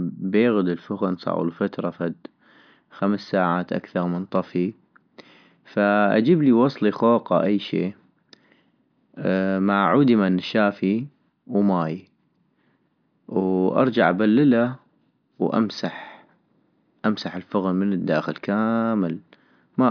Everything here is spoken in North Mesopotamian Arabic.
بيغد الفغن صاغلو فترة فد خمس ساعات اكثغ منطفي - فأجيبلي وصلي خوقه اي شي ، مع عودي مال نشافي وماي- وارجع ابللا وامسح، امسح الفغن من الداخل كامل، ما